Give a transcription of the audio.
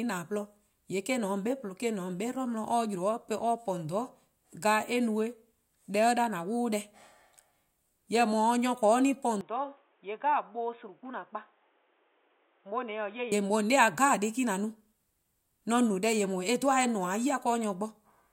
:na-dih-a :porluh-dih eh-: :ne 'de :on 'be 'dlu 'di. :mor or 'yle or po on :dhororn', deh or 'da :an 'wluh-' deh. Jorwor: :mor :on se nyor 'ble :or 'ye-a :on :dhororn po :yee' :bobo: :gwie: 'jeh eh-: :an kpa. :on :mlor :mor :on taa 'ye :yee' :on 'da deh 'jeh 'o :an no, :mor :on no deh 'yeh :da :yee' eh :nmor-a 'yi-dih 'de nyor bo :o,